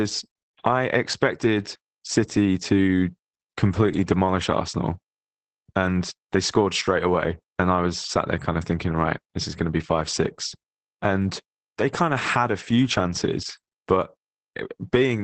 because I expected City to completely demolish Arsenal and they scored straight away. And I was sat there kind of thinking, right, this is going to be 5 6. And they kind of had a few chances, but being